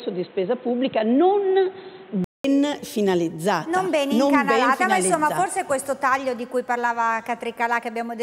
di spesa pubblica non ben finalizzato incanalata. Non ben non incanalata, ma insomma forse questo taglio di cui parlava Catricalà, che abbiamo